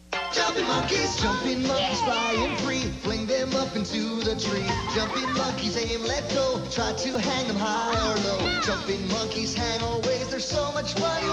monkeys, jumping monkeys, flying free. Fling them up into the tree. Jumping monkeys, aim, let go. Try to hang them high or low. Jumping monkeys, hang always. They're so much fun, you'll